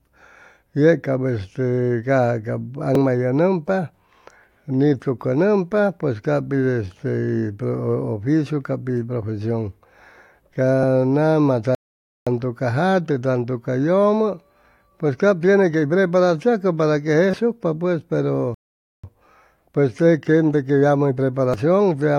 yeg cap este e caja aŋmayʉnʉmpa nitucʉnʉmpa pues cap pit este oficiu capi hʉy profesion ca nama tantu ca jate tantu ca yʉmʉ pues cap tiene quey preparachʉcʉ para que jejsucpa pues pero pues teg gente que yamʉ hʉy poreparacion